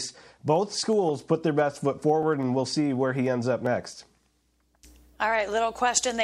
Both schools put their best foot forward, and we'll see where he ends up next. All right, little question. They